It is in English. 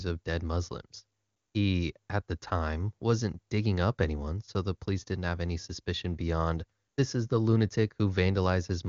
of dead Muslims. He, at the time, wasn't digging up anyone, so the police didn't have any suspicion beyond this is the lunatic who vandalizes